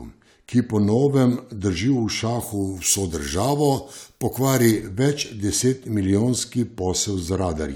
ki po novem drži v šahu vso državo, pokvari večdesetmilijonski posel z radarji.